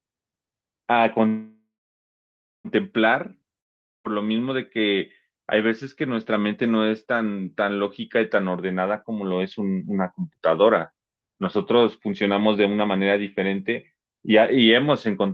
a contemplar lo mismo de que hay veces que nuestra mente no es tan, tan lógica y tan ordenada como lo es un- una computadora. Nosotros funcionamos de una manera diferente y, ha- y hemos